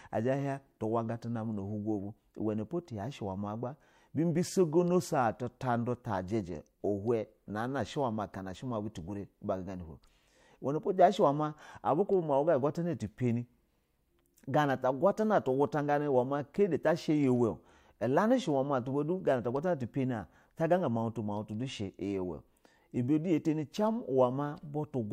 Izhɛ hin tu uuaga tunami na on lugo bu uwenapo bisa gani shin tuntandu ta ajɛjɛ uhin akana shɛ ma but ugurɛ na nu hin na a jɛjɛ wuna pa ya shɛ uwɛ ma aba kabi tu ta du tan a a agwatana utu pani gana na ta agwatana utu wuta gani ma kadɛ ta shɛ iyɛ uwɛ oh ulaniɛ shɛ uwɛ ma ganana ta agwa tana utu pani in ta gaga mau mu tu ma shɛ a iyɛ uwɛ, a ibɛ du ya tani cin uwɛ ma